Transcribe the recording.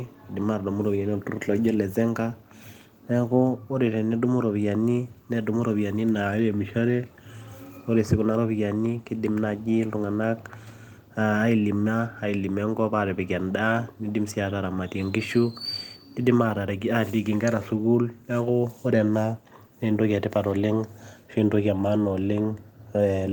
neidim aatudumu iropiyiani ilturrurri laijio ele Zenka neeku ore tenedumu iropiyiani nedumu iropiyiani nairemishore ore sii Kuna ropiyiani keidim naaji iltung'anak ailima engop airemoki endaa neidim sii aataramatie enkishu niidim aatorikie enkera sukuul neeku ore ena naa entoki etipat oleng' ashu entoki emaana oleng' ele